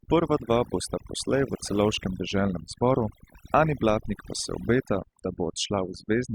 Prva dva bosta poslej v celovškem deželnem zboru, Ani Blatnik pa se obeta, da bo odšla v zvezni